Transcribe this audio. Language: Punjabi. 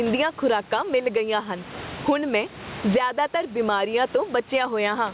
ਲੋੜੀਂਦੀਆਂ ਖ਼ੁਰਾਕਾਂ ਮਿਲ ਗਈਆਂ ਹਨ। ਹੁਣ ਮੈਂ ਜ਼ਿਆਦਾਤਰ ਬਿਮਾਰੀਆਂ ਤੋਂ ਬਚਿਆ ਹੋਇਆ ਹਾਂ।